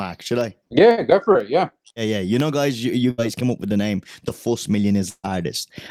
Mark. Should I? Yeah, go for it. Yeah. Yeah, yeah. You know, guys, you, you guys came up with the name. The first million is the hardest,